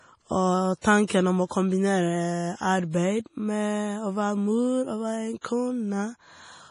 Og tanken om å kombinere arbeid med å være mor og være en kone